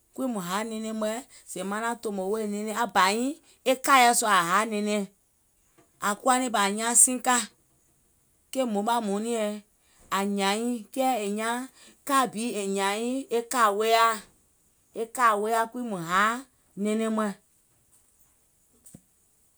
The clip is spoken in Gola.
kuŋ mùŋ haà nɛɛnɛŋ mɔ̀ɛ̀ sèè maŋ naàŋ tòmò wèè nɛɛnɛŋ, aŋ bà nyiŋ, e kàìɛ sùà àŋ haà nɛɛnɛɛ̀ŋ. Àŋ kuwa nɛ̀ŋ bà àŋ nyaaŋ siŋ kaà, ki moɓaà mɔnìɛŋ, è nyààŋ nyiìŋ, kàì bi è nyààŋ nyiìŋ e kàì woyaà, e kàì woyaà kui kuŋ mùŋ haà nɛɛnɛŋ mɔ̀ɛ̀,